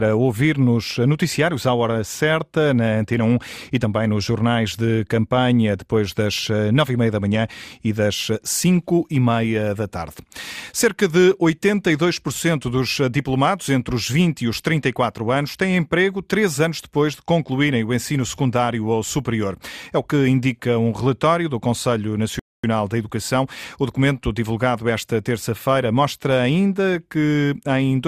ouvir nos noticiários à hora certa, na Antena 1 e também nos jornais de campanha, depois das eh, nove e meia da manhã e das eh, cinco e meia da tarde. Cerca de 82% dos diplomados entre os 20 e os 34 anos têm emprego três anos depois de concluírem o ensino secundário ou superior. É o que indica um relatório do Conselho Nacional da Educação. O documento divulgado esta desta terça-feira mostra ainda que em